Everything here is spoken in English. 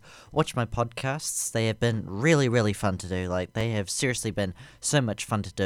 watch my podcasts. They have been really, really fun to do. Like, they have seriously been so much fun to do.